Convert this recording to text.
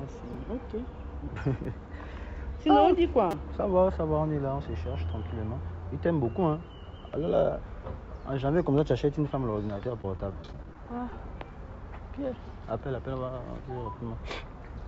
c'est ok. Sinon, ah, on dit quoi Ça va, ça va, on est là, on se cherche tranquillement. Il t'aime beaucoup, hein. Alors ah là, en janvier, comme ça, tu achètes une femme l'ordinateur portable. Ah. Appel, Appelle, appelle, on va rapidement.